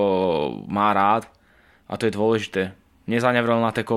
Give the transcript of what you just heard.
má rád a to je dôležité. Nezanevrel na tie